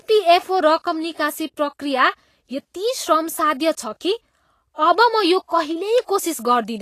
EPFO रकम निकासी प्रक्रिया यति श्रमसाध्य छ कि अब म यो कहिल्यै कोसिस गर्दिनँ।